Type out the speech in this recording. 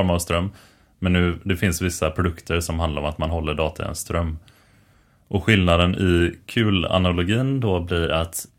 av ström. Men nu, det finns vissa produkter som handlar om att man håller data i en ström. Och skillnaden i kulanalogin då blir att